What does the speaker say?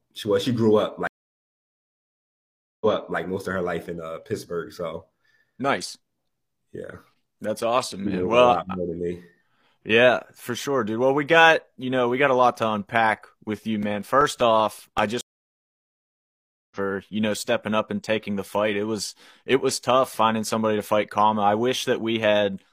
she well, she grew up like most of her life in uh, Pittsburgh. So nice. Yeah. That's awesome, man. Well, yeah, for sure, dude. Well, we got, you know, we got a lot to unpack with you, man. First off, I just for, you know, stepping up and taking the fight. It was it was tough finding somebody to fight Kama. I wish that we had